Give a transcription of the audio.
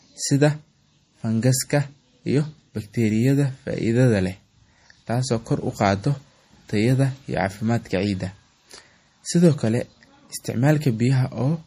sitha bacteriyada leh oo kor uqado ciida sithokale isticmalka biyaha oo